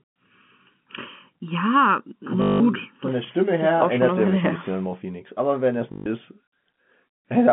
Ja, Aber gut. Von der Stimme her das erinnert er mich ein bisschen an Morphinix. Aber wenn er es ist, hätte